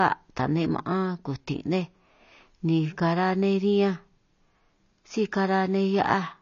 ta ne' ma'an kutin' nej ni kara nej riñanj, síj kara nej hia'aj